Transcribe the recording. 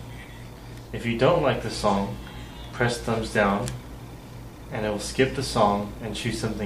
If you don't like the song, press thumbs down and it will skip the song and choose something